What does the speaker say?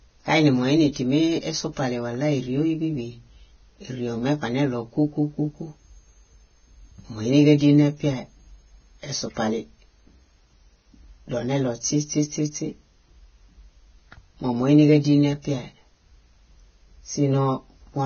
kainimoinitimiesupalĩ wala érioibiḃi, ério meṗaneɭo kúkúkú móiniġadineṗiae, esupalĩ, doneɭo śĩśĩśĩśĩ, mómoiniġadinepiae. Sínoo